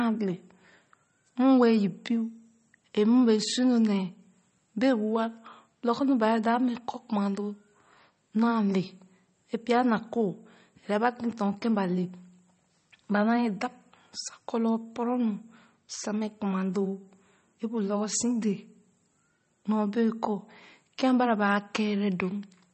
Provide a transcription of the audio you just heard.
lee m wɛɛ yip buu ee m bee su nun nee bee-woa lorgor nu bea ee dap mɛ kɔ kuma loo naa lɛɛ ee pya na kooh ɛrɛ ba kèn tɔn kèn ba le ba naa dap sa kɔ lorgor puro nu sa mɛ kaana loo ee bu lorgor su dɛɛ nyɔ bee kɔ kèn abara ba kere dɔ